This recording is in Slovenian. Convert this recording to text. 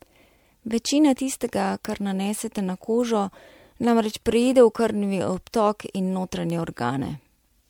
Večina tistega, kar nanesete na kožo, namreč preide v krvni obtok in notranje organe.